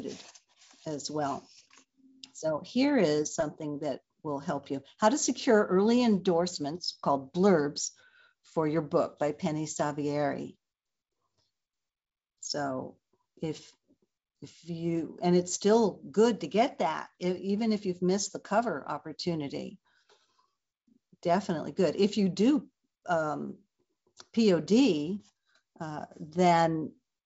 as well. So here is something that will help you. How to secure early endorsements called blurbs for your book by Penny Sansevieri. So if if you and it's still good to get that if, even if you've missed the cover opportunity definitely good if you do um, POD, uh, then